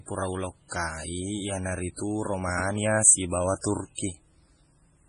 pura ulokkai iyana ritu romania sibawa turki